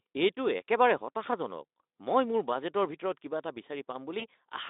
এইটো একেবাৰে হতাশাজনক। মই মোৰ বাজেটৰ ভিতৰত কিবা এটা বিচাৰি পাম বুলি আশা